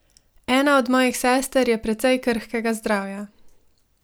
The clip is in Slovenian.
Ena od mojih sester je precej krhkega zdravja.